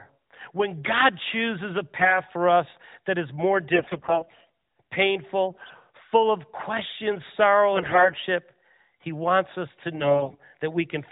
when God chooses a path for us that is more difficult, painful, full of questions, sorrow, and hardship, He wants us to know that we can